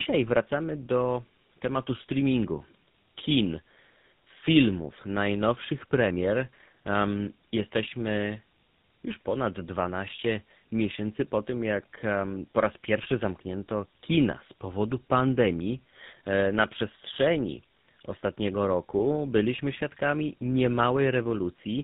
Dzisiaj wracamy do tematu streamingu, kin, filmów, najnowszych premier. Um, jesteśmy już ponad 12 miesięcy po tym, jak um, po raz pierwszy zamknięto kina z powodu pandemii e, na przestrzeni ostatniego roku byliśmy świadkami niemałej rewolucji,